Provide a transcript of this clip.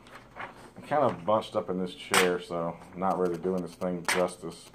I'm kind of bunched up in this chair, so I'm not really doing this thing justice.